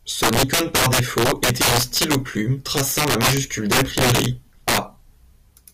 Son icone par défaut était un stylo-plume traçant la majuscule d'imprimerie 'A'.